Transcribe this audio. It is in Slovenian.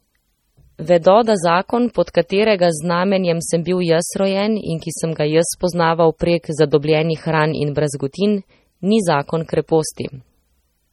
Vedo, da zakon, pod katerega znamenjem sem bil jaz rojen in ki sem ga jaz spoznaval prek zadobljenih ran in brazgotin, ni zakon kreposti.